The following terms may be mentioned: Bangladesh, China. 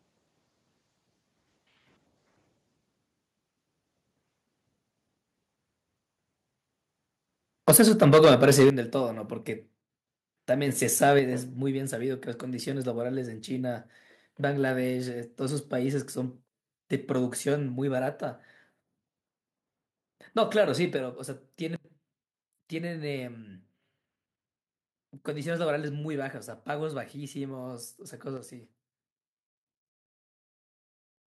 O sea, eso tampoco me parece bien del todo, ¿no? Porque También se sabe, es muy bien sabido que las condiciones laborales en China, Bangladesh, eh, todos esos países que son de producción muy barata. No, claro, sí, pero, o sea, tienen, tienen em, condiciones laborales muy bajas, o sea, pagos bajísimos, o sea, cosas así.